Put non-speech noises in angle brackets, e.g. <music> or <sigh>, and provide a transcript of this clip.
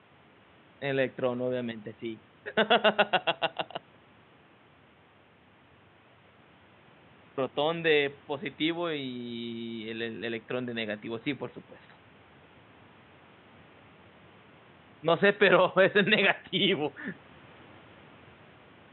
electrón, obviamente, sí. <laughs> protón de positivo y el, el electrón de negativo. Sí, por supuesto. No sé, pero <laughs> es el negativo.